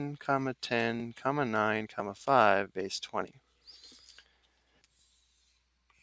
comma 10 comma 9 comma 5 base 20.